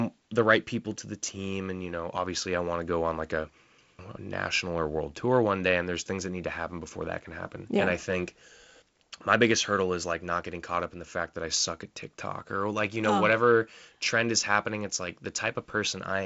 the right people to the team. And, you know, obviously, I want to go on like a, national or world tour one day and there's things that need to happen before that can happen. Yeah. And I think my biggest hurdle is like not getting caught up in the fact that I suck at TikTok or like you know oh. whatever trend is happening. It's like the type of person I